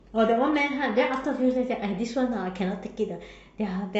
!wah! that one man hunt then after a few scenes already !aiya! this one ah I cannot take it ah ya